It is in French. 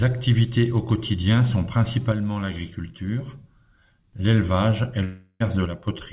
activités au quotidien sont principalement l'agriculture, l'élevage et commerce et la poterie.